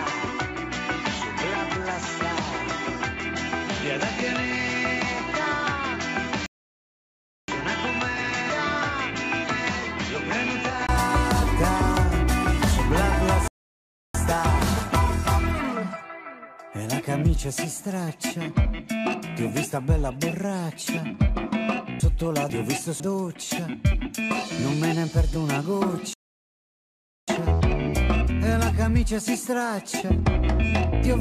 camicia si straccia, ti ho vista bella borraccia, ti ho visto sotto la doccia, non me ne perdo una goccia. E la camicia si straccia, ti ho